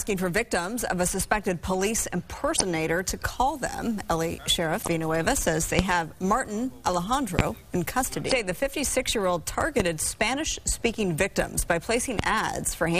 asking for victims of a suspected police impersonator to call them. LA Sheriff Villanueva says they have Martin Alejandro in custody. say the 56-year-old targeted Spanish-speaking victims by placing ads for